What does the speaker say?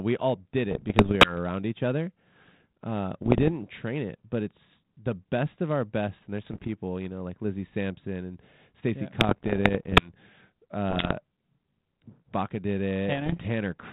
we all did it because we are around each other. Uh, we didn't train it, but it's the best of our best. And there's some people, you know, like Lizzie Sampson and Stacy yeah. Cock did it, and uh, Baca did it. Tanner? Tanner